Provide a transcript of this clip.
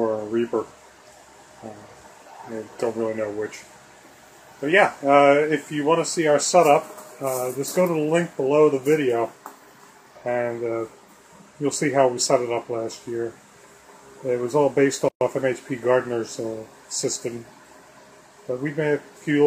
or a Reaper. Uh, I don't really know which. But yeah, uh, if you want to see our setup, uh, just go to the link below the video and uh, you'll see how we set it up last year. It was all based off MHP Gardener's uh, system. But we've made a few little